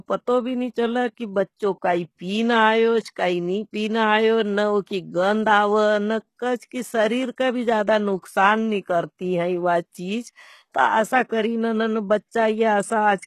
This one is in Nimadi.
पतो भी नी चला। कि बच्चो काई पीना आयोज, काई नी पीना आयोज, न उकी गंद आवा। न कच कि सरीर कभी ज़्यादा नुक्सान नी करती हैं वा चीज। ता आसा करी, ननन बच्चा ये आजकल